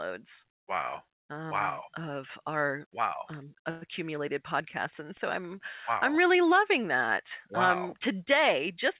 downloads. Wow. Um, wow of our wow um, accumulated podcasts and so i'm wow. i'm really loving that um, wow. um today just